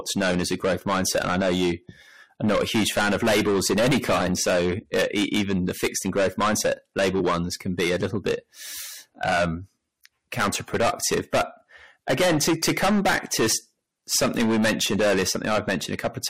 what's known as a growth mindset and i know you I'm not a huge fan of labels in any kind. So uh, even the fixed and growth mindset label ones can be a little bit um, counterproductive. But again, to, to come back to something we mentioned earlier, something I've mentioned a couple of